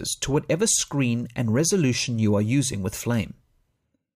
to whatever screen and resolution you are using with Flame.